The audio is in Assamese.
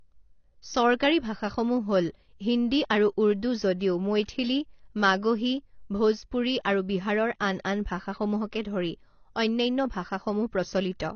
চৰকাৰী ভাষাসমূহ হ'ল হিন্দী আৰু উৰ্দু যদিও মৈথিলী, মাগহী, ভোজপুৰী আৰু বিহাৰৰ আন আন ভাষাসমূহকে ধৰি অন্যান্য ভাষাসমূহ প্ৰচলিত।